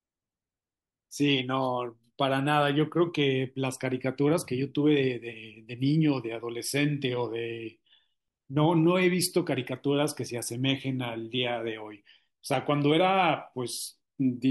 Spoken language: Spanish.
Sí, no, para nada. Yo creo que las caricaturas que yo tuve de, de- de niño, de adolescente o de No, no he visto caricaturas que se asemejen al día de hoy. O sea, cuando era, pues,